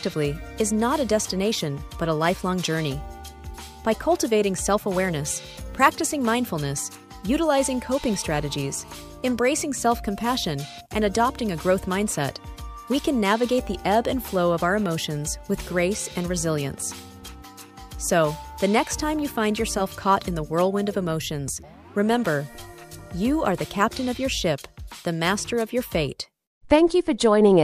effectively is not a destination, but a lifelong journey. By cultivating self awareness, practicing mindfulness, utilizing coping strategies, embracing self compassion, and adopting a growth mindset, we can navigate the ebb and flow of our emotions with grace and resilience. So, the next time you find yourself caught in the whirlwind of emotions, remember you are the captain of your ship, the master of your fate, Thank you for joining